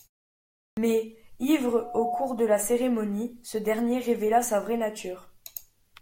Mais, ivre au cours de la cérémonie, ce dernier révéla sa vraie nature.